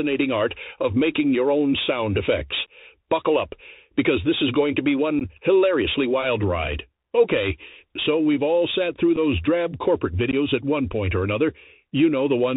art of making your own sound effects. Buckle up, because this is going to be one hilariously wild ride. Okay, so we've all sat through those drab corporate videos at one point or another. You know the ones